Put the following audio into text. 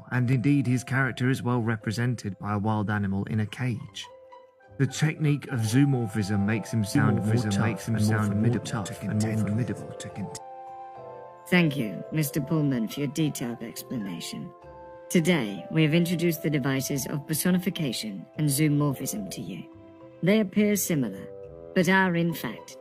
and indeed his character is well represented by a wild animal in a cage. The technique of zoomorphism makes him sound more tough and more formidable to contend with. Thank you, Mr. Pullman, for your detailed explanation. Today, we have introduced the devices of personification and zoomorphism to you. They appear similar, but are in fact